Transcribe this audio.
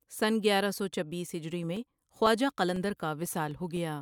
سنہ گیارہ سو چبیس ہجری میں خواجہ قلندر کا وصال ہو گیا